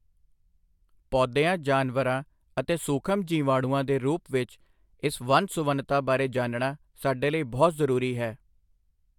ਪੌਦਿਆਂ ਜਾਨਵਰਾਂ ਅਤੇ ਸੂਖਮ ਜੀਵਾਣੂਆਂ ਦੇ ਰੂਪ ਵਿਚ ਇਸ ਵੰਨ ਸੁਵੰਨਤਾ ਬਾਰੇ ਜਾਣਨਾ ਸਾਡੇ ਲਈ ਬਹੁਤ ਜ਼ਰੂਰੀ ਹੈ।